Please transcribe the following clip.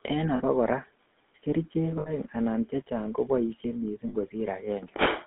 en abakora, kerichek oeng anan chechang koboishe missing kosir agenge